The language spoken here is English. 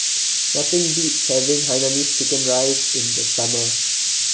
nothing beats having Hainanese Chicken Rice in the summer